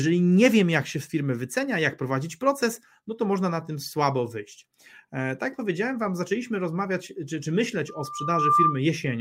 Jeżeli nie wiem, jak się z firmy wycenia, jak prowadzić proces, no to można na tym słabo wyjść. E, tak jak powiedziałem Wam, zaczęliśmy rozmawiać czy, czy myśleć o sprzedaży firmy jesienią